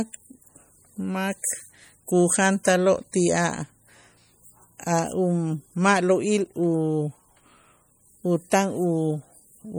mak kujantaloo' ti a' a' uma'lo'il u- utan